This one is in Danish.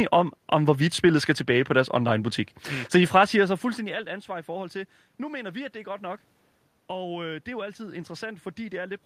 om, om hvorvidt spillet skal tilbage på deres online-butik. Mm. Så de frasiger sig fuldstændig alt ansvar i forhold til, nu mener vi, at det er godt nok. Og øh, det er jo altid interessant, fordi det er lidt